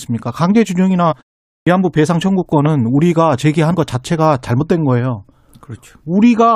있습니까? 강제징용이나 위안부 배상 청구권은 우리가 제기하는 것 자체가 잘못된 거예요. 그렇죠. 우리가